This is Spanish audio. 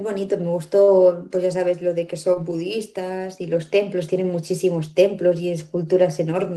bonito, me gustó, pues ya sabes, lo de que son budistas y los templos, tienen muchísimos templos y esculturas enormes